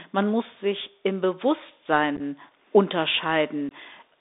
Man muss sich im Bewusstsein unterscheiden